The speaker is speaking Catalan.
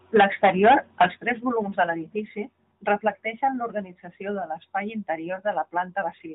L'exterior, els tres volums de l'edifici, reflecteixen l'organització de l'espai interior de la planta